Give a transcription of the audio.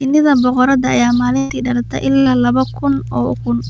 Shinnida boqorada ayaa maalinti dhalata ilaa laba kun oo ukun.